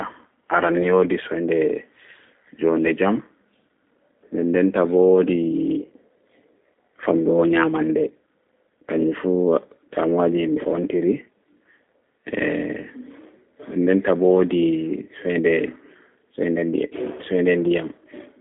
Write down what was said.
aran ni woɗui soinɗe joonɗe jam nɗen nɗe ta ɓo woɗi famɗugo nyamanɗe kanju fu ɗamuwaaji himɓe ɗo wontiri nɗen nɗe ta ɓo woɗi soinɗe nɗiyam